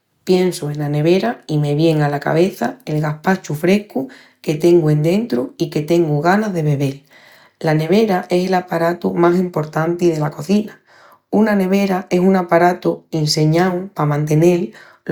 Piensu ena nevera i me vien ala cabeça el gaspachu frescu que tengu endrentu i que tengu ganas de bebel. La nevera es el aparatu más emportanti dela cozina. Una nevera es un aparatu inseñáu pa mantenel